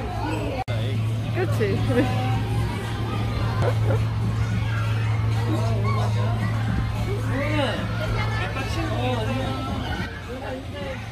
그치?